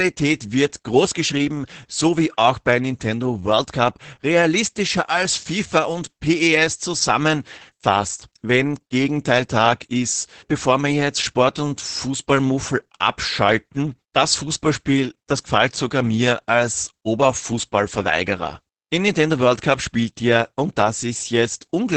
wird groß geschrieben, so wie auch bei Nintendo World Cup, realistischer als FIFA und PES zusammen. Fast. Wenn Gegenteiltag ist, bevor wir jetzt Sport und Fußballmuffel abschalten, das Fußballspiel, das gefällt sogar mir als Oberfußballverweigerer. In Nintendo World Cup spielt ihr, und das ist jetzt